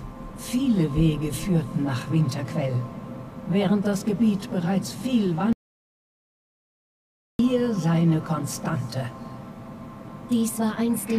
Viele Wege führten nach Winterquell, während das Gebiet bereits viel Wandel ihr seine Konstante. Dies war einst den